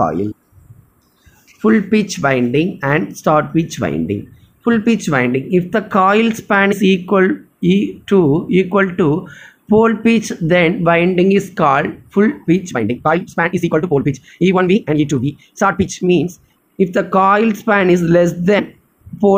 coil. Full pitch winding and short pitch winding. Full pitch winding. If the coil span is equal e to equal to Full pitch then winding is called full pitch winding. Coil span is equal to pole pitch E1V and E2V. Short pitch means if the coil span is less than pole